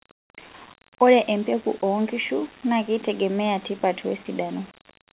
Ore empeku oonkishu naakeitegemea tipat wesidano.